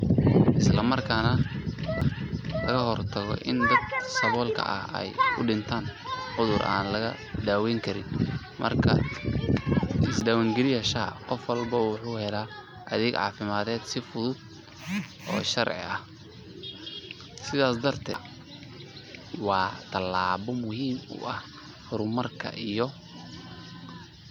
isla markaana laga hortago in dadka saboolka ah ay u dhintaan cudur aan laga daweyn karin. Marka la isdiiwaangeliyo SHA, qof walba wuxuu helayaa adeeg caafimaad si fudud oo sharci ah. Sidaas darteed waa talaabo muhiim u ah horumarka iyo